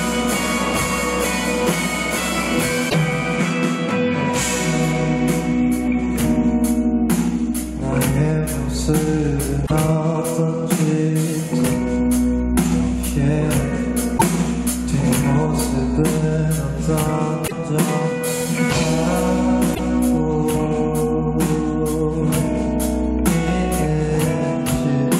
been a thought,